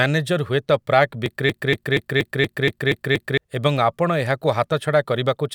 manager ହୁଏତ ପ୍ରାକ୍‌ବିକ୍ରି ଏବଂ ଆପଣ ଏହାକୁ ହାତଛଡ଼ା କରିବାକୁ